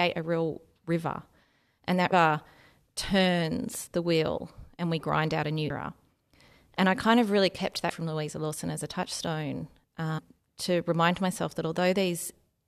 a real river. And that river turns the wheel and we grind out a new era. And I kind of really kept that from Louisa Lawson as a touchstone um, to remind myself that although these